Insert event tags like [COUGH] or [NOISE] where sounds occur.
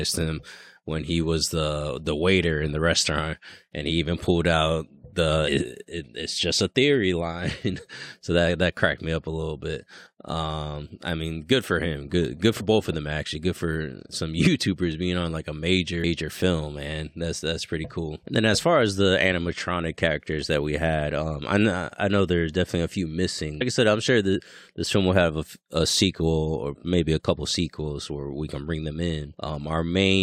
him when he was the the waiter in the restaurant, and he even pulled out the it, it, it's just a theory line [LAUGHS] so that that cracked me up a little bit um, I mean, good for him. Good, good for both of them actually. Good for some [LAUGHS] YouTubers being on like a major, major film, man. That's that's pretty cool. And then as far as the animatronic characters that we had, um, I know, I know there's definitely a few missing, like I said, I'm sure that this film will have a, a sequel or maybe a couple sequels where we can bring them in. Um, our main,